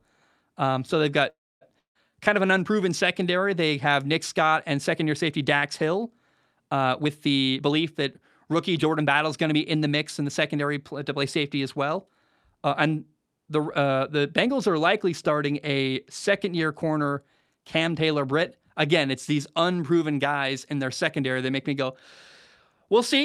Um, so they've got kind of an unproven secondary. They have Nick Scott and second year safety Dax Hill uh, with the belief that rookie Jordan Battle is going to be in the mix in the secondary to play safety as well. Uh, and the, uh, the Bengals are likely starting a second year corner, Cam Taylor Britt. Again, it's these unproven guys in their secondary that make me go, we'll see.